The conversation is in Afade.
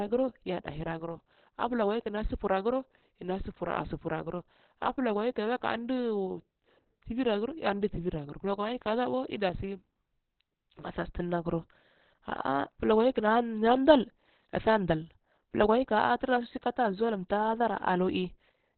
ragro ya dahe ragro abula wesufo ragro isufula isufa ragro ila sufa asufa ragro afulo wekadndu tini rongi ehnati tini rongi bulon wake azra oh neh dasi asaftun nagro ah bulon wekla nandal asha nidal bulo eka atra sheka zuwaga azara alu eh